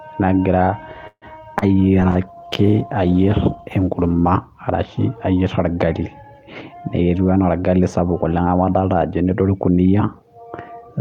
nakira ayiaraki ayier enkurma arashu ayier orgali. Naai ketiu ketiu enaa orgali sapuk oleng' amu adoolta ajo lelde orkuniyia,